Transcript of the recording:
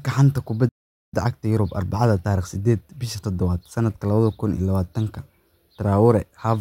xanta kubada cagta Yurub Arbacada 08.07.2020: Traore,